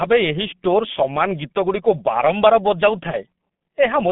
ଭାବେ ଏହି ଷ୍ଟୋର୍ ସମାନ ଗୀତଗୁଡ଼ିକୁ ବାରମ୍ବାର ବଜାଉଥାଏ, ଏହା